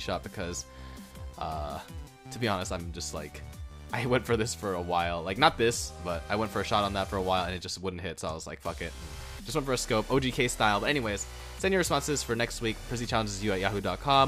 shot because uh, to be honest, I'm just like, I went for this for a while. Like, not this, but I went for a shot on that for a while and it just wouldn't hit, so I was like, fuck it. Just went for a scope, OGK style. But anyways, send your responses for next week, challenges you at yahoo.com.